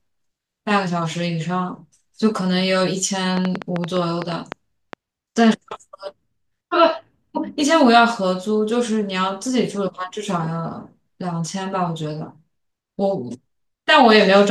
半个小时以上，就可能也有一千五左右的，但是不不，一千五要合租，就是你要自己住的话，至少要两千吧，我觉得我，但我也没有